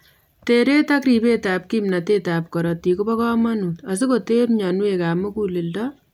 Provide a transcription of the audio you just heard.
Teret ak ribet ab kimnotet ab korotik kob komonut asikoter myonwek ab muguleledo,